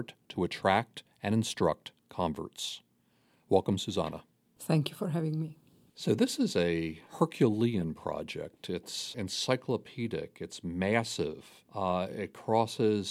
to attract and instruct converts. Welcome, Zsuzsanna. Thank you for having me. So, this is a Herculean project. It's encyclopedic, it's massive. Uh, it crosses